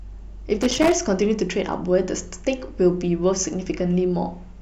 if the shares continue to trade upward the stake will be worth significantly more